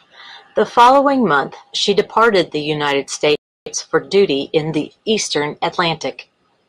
The following month, she departed the United States for duty in the eastern Atlantic.